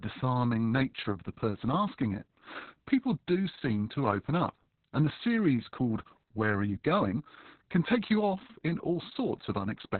disarming nature of the person asking it, people do seem to open up. And the series called Where Are You Going can take you off in all sorts of unexpected